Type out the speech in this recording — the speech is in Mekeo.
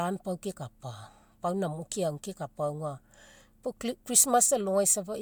pau kekapa, pau namo keagu kekapa auga, pau christmas alogai safa